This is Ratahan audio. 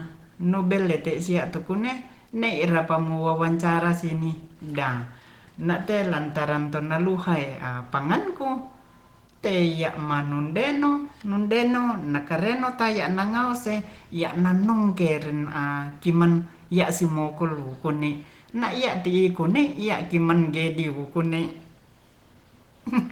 no belete sia tukunne ne ra pami wawancara sini da na terlataran tona luhae pangan ku teiya mamundeno nundeno na kareno kaya nangaose ya nanum keren a kimen ya simokolu kune na iya ti kune iya kiman gedi wukune